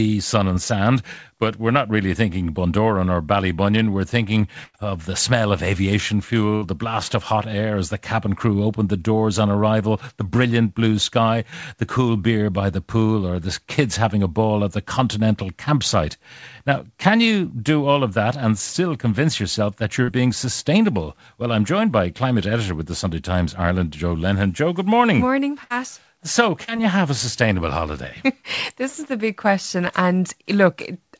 sea, sun, and sand, but we're not really thinking Bundoran or Ballybunion. We're thinking of the smell of aviation fuel, the blast of hot air as the cabin crew opened the doors on arrival, the brilliant blue sky, the cool beer by the pool, or the kids having a ball at the continental campsite. Now, can you do all of that and still convince yourself that you're being sustainable? Well, I'm joined by climate editor with the Sunday Times Ireland, Jo Linehan. Jo, good morning. Morning, Pat. So, can you have a sustainable holiday? this is the big question. And look,